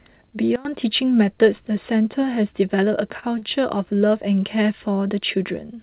beyond teaching methods the centre has developed a culture of love and care for the children